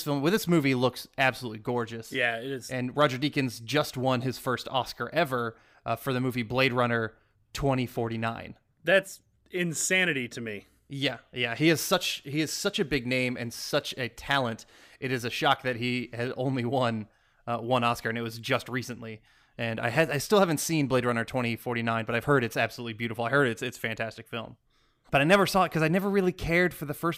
film. Well, this movie looks absolutely gorgeous. Yeah, it is. And Roger Deakins just won his first Oscar ever uh, for the movie Blade Runner 2049. That's insanity to me. Yeah, yeah, he is such he is such a big name and such a talent. It is a shock that he has only won uh, one Oscar, and it was just recently. And I had I still haven't seen Blade Runner 2049, but I've heard it's absolutely beautiful. I heard it's it's fantastic film, but I never saw it because I never really cared for the first